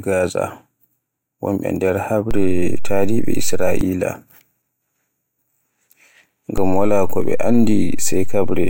Gaza, woɓɓe nder habre Isra'ila. Ngam wala ko ɓe anndi sai kabre,